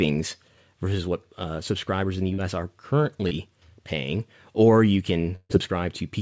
versus what uh, subscribers in the US are currently paying, or you can subscribe to